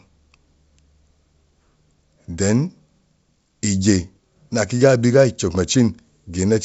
then ije naa ke gaa bi gaa chumachin giinẹchi